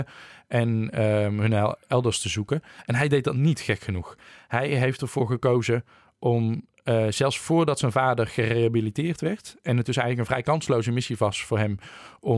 en ehm, hun elders te zoeken. En hij deed dat niet gek genoeg. Hij heeft ervoor gekozen om eh, zelfs voordat zijn vader gerehabiliteerd werd. En het dus eigenlijk een vrij kansloze missie was voor hem